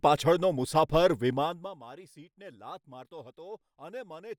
પાછળનો મુસાફર વિમાનમાં મારી સીટને લાત મારતો રહ્યો અને તે મને